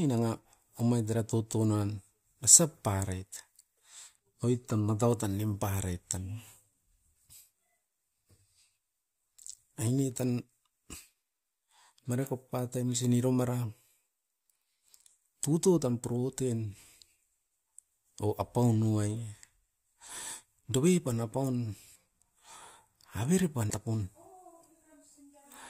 nanga omain tara toto nan asap parait. Oit tan matau tan nimparaiet tan, aine tan a marekop pa taim sinero meram tutou tan pruouten, ou apaun nuai dovipan apaun avere pan tapon.